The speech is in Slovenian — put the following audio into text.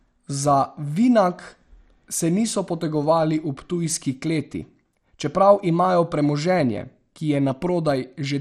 Za Vinag se niso potegovali v Ptujski kleti, čeprav imajo premoženje, ki je naprodaj, že